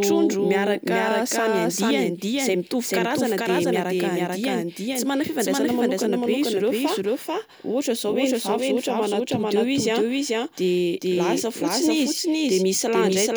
trondro miaraka samy andiany, izay mitovy karazana dia miaraka andiany. Tsy manana fifandraisana manokana be izy ireo fa, ohatra zao hoe ny vavy zao ohatra manatody eo izy a, de lasa fotsiny izy. De misy